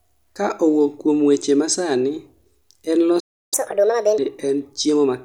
ka owuok kuom weche masani en loso oduma mabende en chiemo